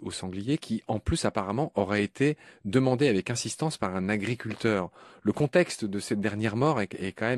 au sanglier qui, en plus apparemment, aurait été demandée avec insistance par un agriculteur. Le contexte de cette dernière mort est, quand même